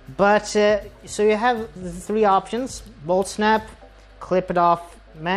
But uh, so you have three options, bolt snap, clip it off